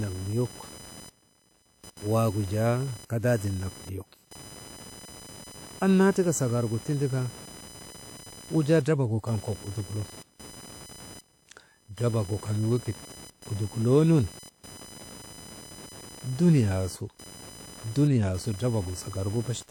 nak nuyok waagu jaa kadaadin nak nuyok, annaa tika sagargu tindika, wujaa drabagu kan kok udukulo, drabagukan weki udukuloonun dunuyaa su, dunuyaa su drabagu sagargu bachtan